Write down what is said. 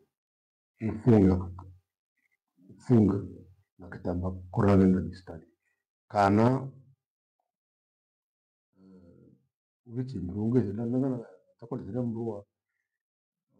iphunya ifunga na kitambaa kuraghenda bistali kanaa. Vichimndu ngethila langana lala takwua nitherie mrua